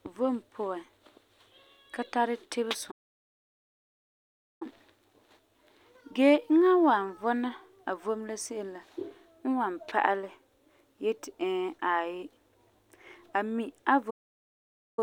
vom puan ka tari tibesum, gee eŋa n wan vɔna a vom la se'em la n wan pa'alɛ yeti ɛɛ aai a mi a vom